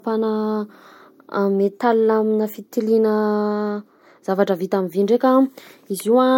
fitsapana métal aminà fitiliana zavatra vita am'vy ndraika: izy io a